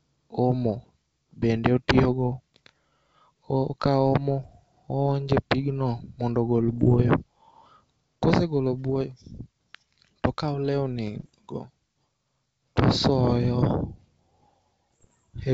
omo bende otiogo. Okao omo oonje pigno mondo ogol buoyo. Kosegolo buoyo tokao leuni go tosoyo e